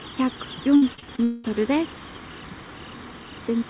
140m です全